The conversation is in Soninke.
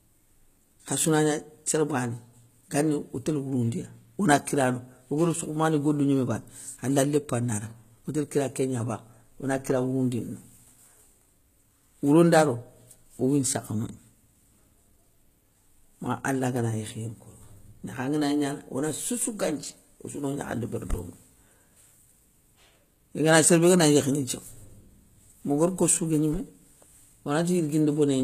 khassou gnana sér bané, gani otél wouroundiya ona kira no, ogonosoukh mani golou gnémé bané, anda lépa na daga otél kira kén gnaba ona kiar wouroundini noŋa. Wouro nda ro, owouyini sakhe nongna, ma allah gana yékhiyé nkoyoya wakhati bé. Gnakha ngana gni gnana, ona sousou ganthi, ossou no gnakha ndébéri domé. Igana sérbé ganagni yékhini nthiéf, morguar ko sougué gnémé, onati yirigui nda boné